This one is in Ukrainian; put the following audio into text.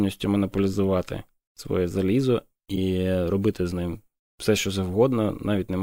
повністю монополізувати своє залізо і робити з ним. Все, що завгодно, навіть не